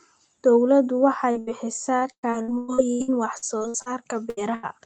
Dawladdu waxay bixisaa kaalmooyin wax-soo-saarka beeraha.